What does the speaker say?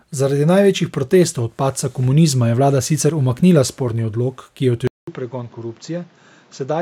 Zaradi največjih protestov od padca komunizma je vlada sicer umaknila sporni odlok, ki je otežil pregon korupcije, sedaj